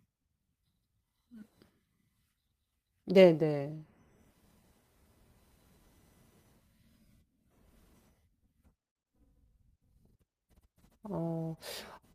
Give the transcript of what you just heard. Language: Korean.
네네. 어,